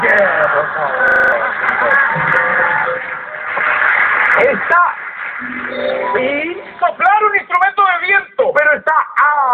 Está y soplar un instrumento de viento, pero está